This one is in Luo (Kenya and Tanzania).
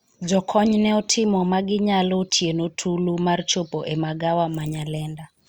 jokony ne otimo maginyalo otieno tulu mar chopo e magawa ma Nyalenda,